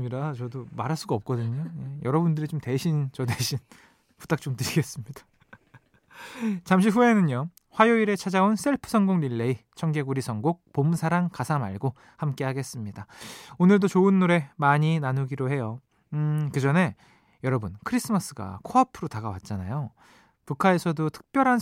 사람이라 저도 말할 수가 없거든요. 예, 여러분들이 좀 대신 저 대신 부탁 좀 드리겠습니다. 잠시 후에는요. 화요일에 찾아온 셀프 성공 릴레이 청개구리 선곡 봄사랑 가사 말고 함께 하겠습니다. 오늘도 좋은 노래 많이 나누기로 해요. 음, 그 전에 여러분 크리스마스가 코앞으로 다가왔잖아요. 북한에서도 특별한